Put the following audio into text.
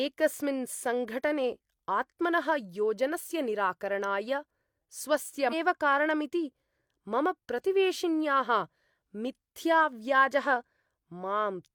एकस्मिन् सङ्घटने आत्मनः योजनस्य निराकरणाय स्वस्य कारणमिति मम प्रतिवेशिन्याः मिथ्याव्याजः माम्